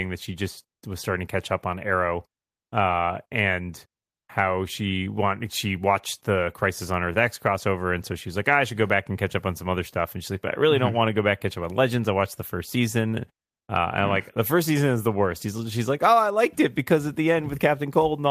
that she just was starting to catch up on Arrow, uh, and how she want she watched the Crisis on Earth X crossover, and so she's like, ah, I should go back and catch up on some other stuff. And she's like, but I really don't mm-hmm. want to go back catch up on Legends. I watched the first season. Uh, and I'm like, the first season is the worst. He's, she's like, oh, I liked it because at the end with Captain Cold and